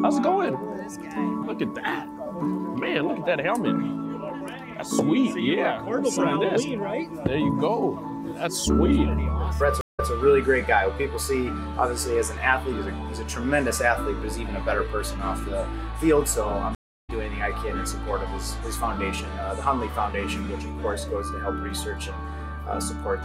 how's it going? Look at that, man! Look at that helmet. That's sweet, yeah. right? There you go. That's sweet. Brett's a really great guy. People see, obviously, as an athlete, he's a, he's a tremendous athlete, but he's even a better person off the field. So I'm do anything I can in support of his, his foundation, uh, the Hundley Foundation, which, of course, goes to help research and uh, support